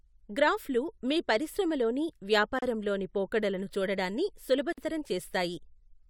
గ్రాఫ్లు మీ పరిశ్రమలోని, వ్యాపారంలోని పోకడలను చూడడాన్ని సులభతరం చేస్తాయి.